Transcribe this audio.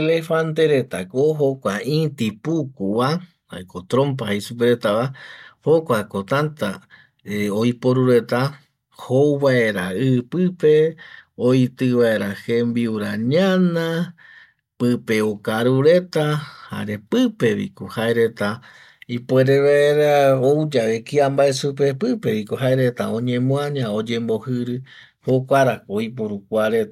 Elefante reta ko jokua iti puku va jae ko trompa jeisupe retava jokua ko tata oiporu reta jouvaera i pipe oiti vaera jembiura ñana pipe okarureta jare pipe viko jaereta ipuere vaera ouye kia mbae supe pipe vi ko jaereta oñemuaña oyembojiri jokuara ko oiporu kuareta